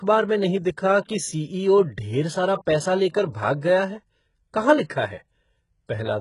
अखबार में नहीं दिखा कि सीईओ ढेर सारा पैसा लेकर भाग गया है। कहाँ लिखा है? पहला